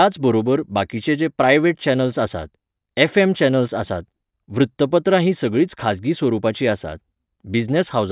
त्याच बरोबर बाकिचे जे प्रायव्हेट चेनल्स आसात, एफ एम चेनल्स आसात, वृत्तपत्रां हीं सगळींच खाजगी स्वरुपाचीं आसात. बिजनॅस